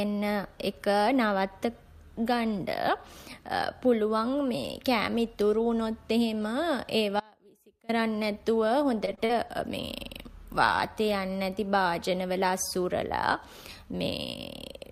වෙන එක නවත්ත ගන්ඩ පුළුවන් මේ කෑම ඉතුරු වුණොත් එහෙම ඒවා කරන් නැතුව හොඳට වාතය යන්නැති භාජනවල අසුරලා